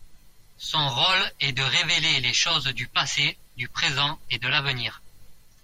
Son rôle est de révéler les choses du passé, du présent et de l'avenir.